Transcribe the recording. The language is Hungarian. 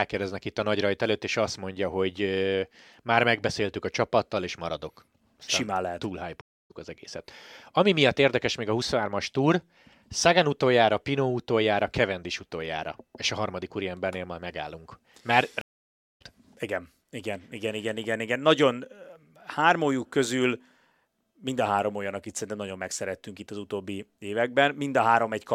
rákérdeznek itt a nagy rajt előtt, és azt mondja, hogy már megbeszéltük a csapattal, és maradok. Aztán simán lehet. Túlhájpoltuk az egészet. Ami miatt érdekes még a 23-as túr, Szegen utoljára, Pino utoljára, kevendis utoljára. És a harmadik úriembernél majd megállunk. Mert rekord. igen, igen, igen, igen, igen. Nagyon hármójuk közül mind a három olyan, akit szerintem nagyon megszerettünk itt az utóbbi években. Mind a három egy